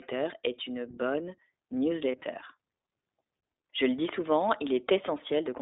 est une bonne newsletter Je le dis souvent, il est essentiel de